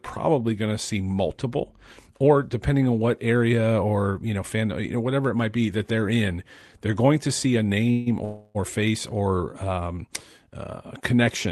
probably going to see multiple or depending on what area or you know fan you know, whatever it might be that they're in, they're going to see a name or face or um, uh, connection